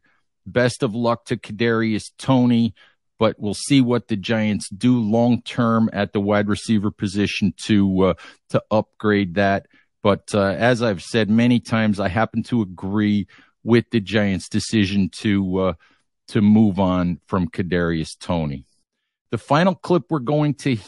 Best of luck to Kadarius Toney, but we'll see what the Giants do long term at the wide receiver position to uh, to upgrade that. But uh, as I've said many times, I happen to agree with the Giants' decision to uh, to move on from Kadarius Toney. The final clip we're going to